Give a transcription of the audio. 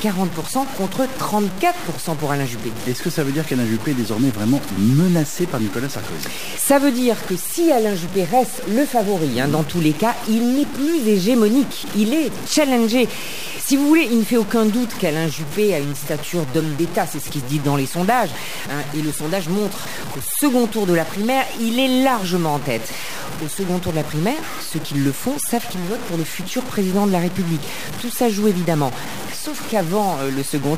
40% contre 34% pour Alain Juppé. Est-ce que ça veut dire qu'Alain Juppé est désormais vraiment menacé par Nicolas Sarkozy Ça veut dire que si Alain Juppé reste le favori, hein, mmh. dans tous les cas, il n'est plus hégémonique, il est challengé. Si vous voulez, il ne fait aucun doute qu'Alain Juppé a une stature d'homme d'État, c'est ce qui se dit dans les sondages. Hein, et le sondage montre au second tour de la primaire, il est largement en tête. Au second tour de la primaire, ceux qui le font savent qu'ils votent pour le futur président de la République. Tout ça joue évidemment. Sauf qu'avant euh, le second